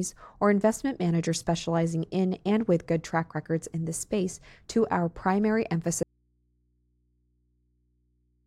or investment managers specializing in and with good track records in this space to our primary emphasis